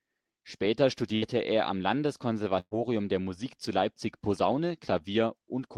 Später studierte er am Landeskonservatorium der Musik zu Leipzig Posaune, Klavier und